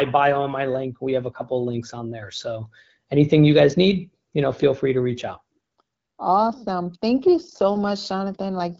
bio and my link. We have a couple links on there. So anything you guys need, you know, feel free to reach out. Awesome. Thank you so much, Jonathan. Like